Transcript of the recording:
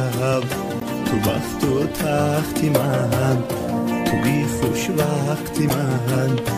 مشب تو بخت و تختی من تو بی خوش وقتی من